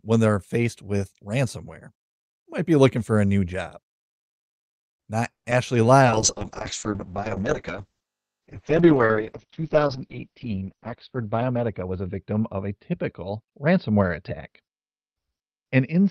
when they're faced with ransomware might be looking for a new job. Not Ashley Liles of Oxford Biomedica. In February of 2018, Oxford Biomedica was a victim of a typical ransomware attack. An